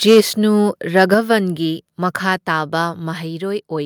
ꯖꯤꯁꯅꯨ ꯔꯥꯘꯕꯟꯒꯤ ꯃꯈꯥꯇꯥꯕ ꯃꯍꯩꯔꯣꯢ